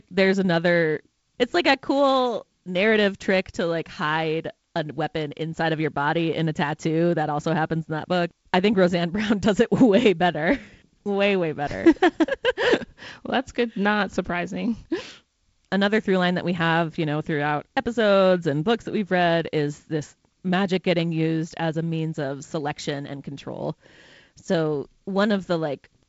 there's another it's like a cool narrative trick to like hide a weapon inside of your body in a tattoo that also happens in that book i think roseanne brown does it way better way way better well that's good not surprising another through line that we have, you know, throughout episodes and books that we've read is this magic getting used as a means of selection and control. So, one of the like